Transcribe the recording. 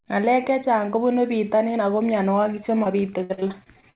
Ng'alek chechang' kopunu pitonin ako mianwogik che mapitu kila